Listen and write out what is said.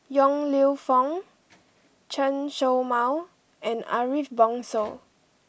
Yong Lew Foong Chen Show Mao and Ariff Bongso